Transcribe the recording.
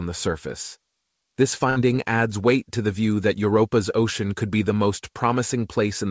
the surface. This finding adds weight to the view that Europa's ocean could be the most promising place in